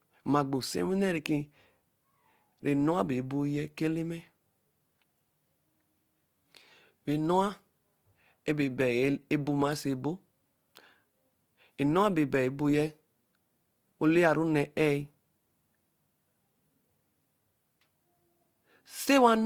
mmaa gbo nsewinɛ nɛkɛ rɛ-nɔia bẹ buiyɛ ɛka Eleme. Rɛ-nɔ’a nɛ ebai ɛbuma-a oso ebo. Nɛ-nɔ’a bɛ bai-buiyɛ oleã rɔ ɔnɛ-ɛɛi. Sɛ rɛ wanɔ